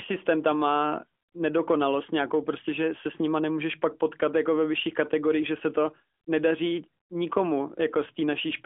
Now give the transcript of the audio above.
systém tam má nedokonalost nějakou, prostě, že se s nima nemůžeš pak potkat jako ve vyšších kategoriích, že se to nedaří nikomu jako z té naší